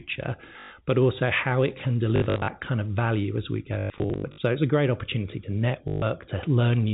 future, but also how it can deliver that kind of value as we go forward. So it's a great opportunity to network, to learn new